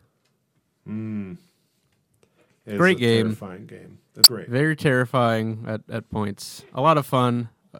Mm. Great game. Terrifying game. That's great. Very terrifying at, at points. A lot of fun. Uh,